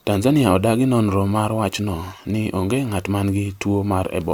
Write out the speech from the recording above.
Tanzania odagi nonro no kawacho ni onge ng'at ma nigi tuo mar Ebola